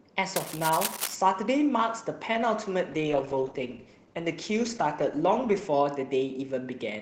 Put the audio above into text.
as of now Saturday marks the penultimate day of voting and the queue started long before the day even began